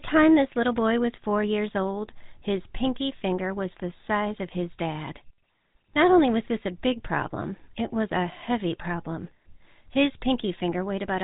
time this little boy was four years old, his pinky finger was the size of his dad. Not only was this a big problem, it was a heavy problem. His pinky finger weighed about